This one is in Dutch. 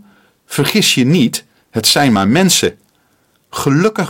Vergis je niet, het zijn maar mensen. Gelukkig